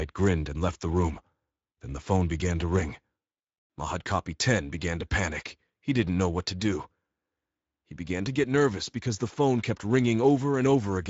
grinned and left the room. Then the phone began to ring. Mahad 10 began to panic. He didn't know what to do. He began to get nervous because the phone kept ringing over and over